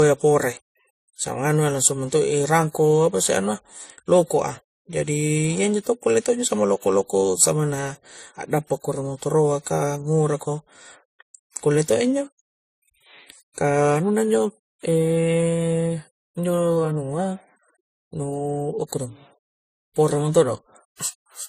pore samang anu iya langsung mentok i rangko apase anua lokoa jadi iyanjo to kule to injo samang loko-loko samang na akdappo ko ri mooro a ka ngura ko kulle to injo ka anunna injo injo anua nu ukkodong pore mentodo